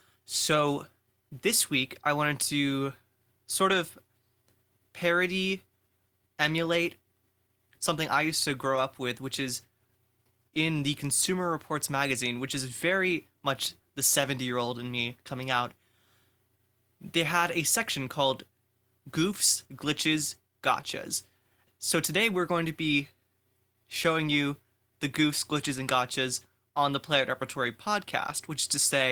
So this week, I wanted to sort of parody, emulate something I used to grow up with, which is in the Consumer Reports magazine, which is very much the 70 year old in me coming out. They had a section called goofs, glitches, gotchas. So today we're going to be showing you the goofs, glitches, and gotchas on the Player Repertory podcast, which is to say,